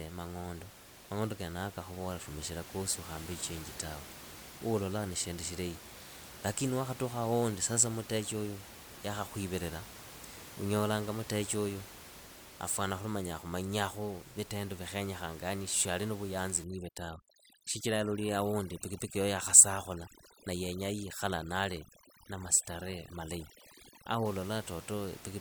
mang'ondo, mang'ondo kenako akhuvora rumikhila kosa ukhaamba ichenji tawe, ulola ni shindu shilahi. Lakini sasa niwaakhatukha awundi sasa mutecha huyu, yaakhakhwivirira, unyolanga mutecha huyu, afyana khuli manya akhumanyakhu vitendo vikhenyekhananga yani shiali na vuyanzi niiwe tawe. Shichira aloli awundi ipikipiki yoyo yaakhasakhula na yeenyaa ya yiikhala naali na mastaree malahi. A ulola toto ipikipiki